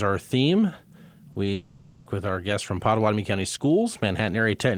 our theme. We with our guests from Pottawatomie County Schools, Manhattan Area Technical